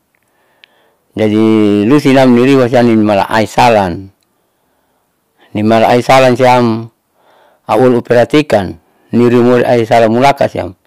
jadi lusinam niriua siam nimala aisalan. nimala aisalan siam auuluperatikan niurimuri aisalamulaka siam